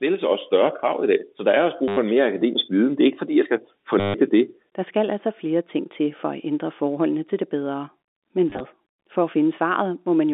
stilles også større krav i dag, så der er også brug for en mere akademisk viden. Det er ikke fordi, jeg skal fornægte det. Der skal altså flere ting til for at ændre forholdene til det bedre. Men hvad? For at finde svaret må man